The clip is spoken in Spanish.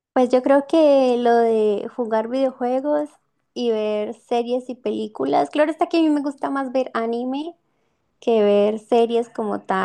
Pues yo creo que lo de jugar videojuegos y ver series y películas. Claro está que a mí me gusta más ver anime que ver series como